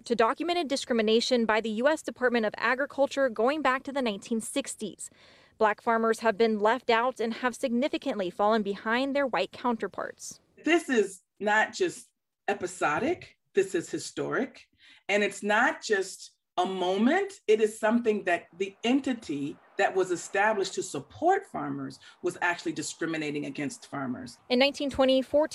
to documented discrimination by the U.S. Department of Agriculture going back to the 1960s. Black farmers have been left out and have significantly fallen behind their white counterparts. This is not just episodic, this is historic. And it's not just a moment, it is something that the entity that was established to support farmers was actually discriminating against farmers. In 1920,